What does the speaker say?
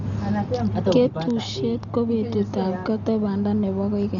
Katunisyet ko betutab ketoi banda nebo koikeny.